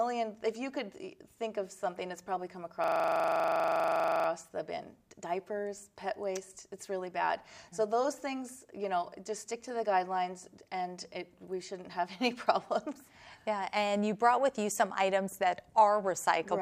million. If you could think of something that's probably come across the bin, diapers, pet waste. It's really bad. So mm. those things, you know, just stick to the guidelines, and it, we shouldn't have any problems. Yeah, and you brought with you some items that are recyclable.